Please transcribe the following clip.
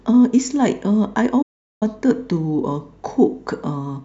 uh it's like uh I always wanted to uh cook uh